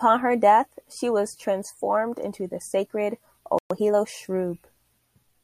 Upon her death, she was transformed into the sacred 'Ohelo shrub.